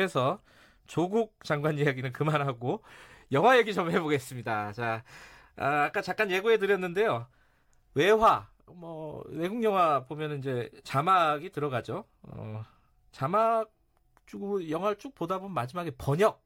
그래서 조국 장관 이야기는 그만하고 영화 얘기 좀 해보겠습니다. 자 아, 아까 잠깐 예고해 드렸는데요. 외화 뭐 외국 영화 보면 이제 자막이 들어가죠. 어, 자막 쭉 영화를 쭉 보다 보면 마지막에 번역